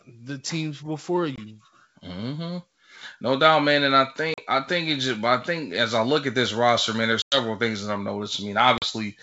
the teams before you. Mm-hmm. No doubt, man. And I think I think it's just, I think as I look at this roster, man, there's several things that I'm noticing. I mean, obviously,